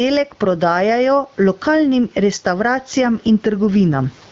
pridelek prodajajo lokalnim restavracijam in trgovinam.